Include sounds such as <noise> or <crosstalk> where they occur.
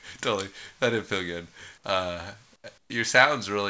<laughs> totally. That didn't feel good. Uh, your sounds really